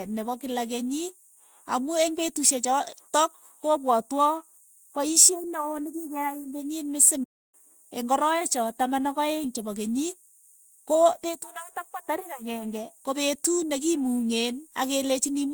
ne pa kila kenyit. amu eng' petushek chotok kopwoto paisheet ne oo ni kikeyai eng' kenyit msima eng' arowek choo taman ak aeng' chepo kenyit, ko petut notok pa tarik akeng'e ko petut ne kimung'e akelechini